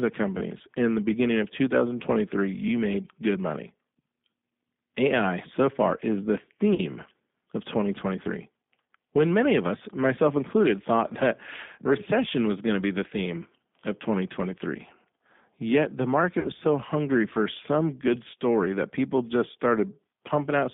the companies in the beginning of 2023, you made good money. AI so far is the theme of 2023. When many of us, myself included, thought that recession was going to be the theme of 2023. Yet the market was so hungry for some good story that people just started pumping out